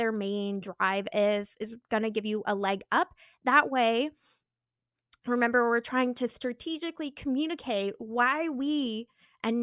their main drive is is going to give you a leg up that way remember we're trying to strategically communicate why we and